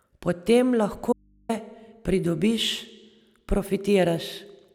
Potem lahko pridobiš, profitiraš.